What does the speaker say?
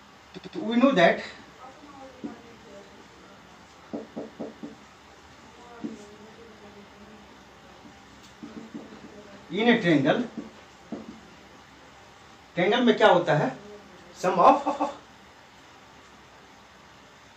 we know that in a triangle triangle में क्या होता है सम ऑफ